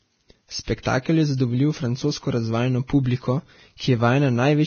Spektakel je zadovoljil francosko razvajeno publiko, ki je vajena največjih